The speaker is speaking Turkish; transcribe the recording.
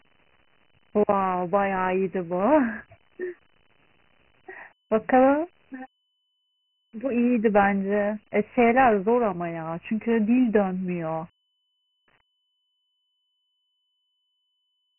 Wow, bayağı iyiydi bu. Bakalım Bu iyiydi bence. E, şeyler zor ama ya. Çünkü dil dönmüyor.